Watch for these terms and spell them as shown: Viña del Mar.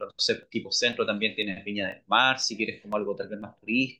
no sé, tipo centro también tienes Viña del Mar, si quieres como algo tal vez más